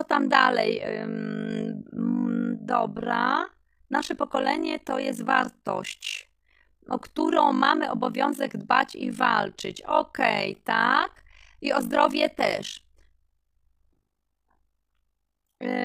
tam dalej? Dobra. Nasze pokolenie to jest wartość o którą mamy obowiązek dbać i walczyć. Okej, okay, tak. I o zdrowie też.